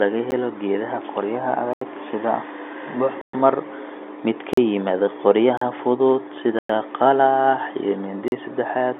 laga helo geedaha qoryaha adag sida muxmar, mid ka yimaada qoryaha fudud sida qalax, iyo mid saddexaad